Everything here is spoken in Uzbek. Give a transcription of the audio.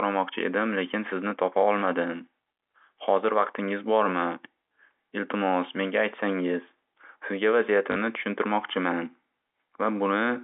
so'ramoqchi edim. Lekin sizni topaolmadim. Hozir vaqtingiz bormi? Iltimos menga aytsangiz. Sizga vaziyatimni tushuntirmoqchiman va buni